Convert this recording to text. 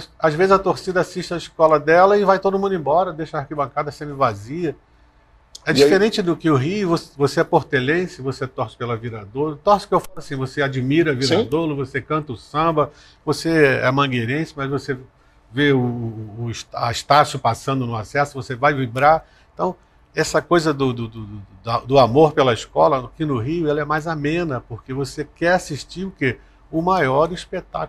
às vezes a torcida assiste a escola dela e vai todo mundo embora, deixa a arquibancada semi-vazia. É e diferente aí... do que o Rio, você, é portelense, você torce pela Viradouro. Torce que eu falo assim, você admira Viradouro, Sim. você canta o samba, você é mangueirense, mas você vê o, o a Estácio passando no acesso, você vai vibrar. Então, essa coisa do, do, do, do, amor pela escola, aqui no Rio, ela é mais amena, porque você quer assistir o quê? O maior espetáculo